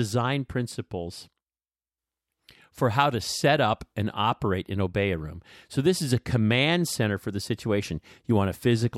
design principles for how to set up and operate an obeya room. So this is a command center for the situation. You want a physical